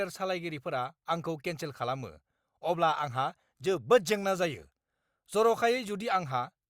सालायगिरिफोरा आंखौ केन्सेल खालामो, अब्ला आंहा जोबोद जेंना जायो, जर'खायै जुदि आंहा